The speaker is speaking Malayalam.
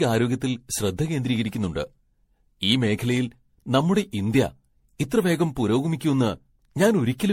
മാനസികാരോഗ്യത്തിൽ ശ്രദ്ധ കേന്ദ്രീകരിക്കുന്നുണ്ട് ! ഈ മേഖലയിൽ നമ്മുടെ ഇന്ത്യ ഇത്ര വേഗം പുരോഗമിക്കുന്ന് ഞാൻ ഒരിക്കലും